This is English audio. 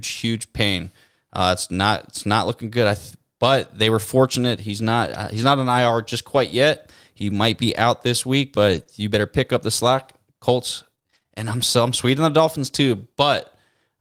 huge pain. Uh, it's not it's not looking good. I th- but they were fortunate. He's not uh, he's not an IR just quite yet. He might be out this week, but you better pick up the slack. Colts and I'm so I'm sweet on the Dolphins too, but